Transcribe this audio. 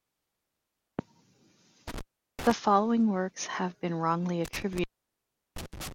following works have been wrongly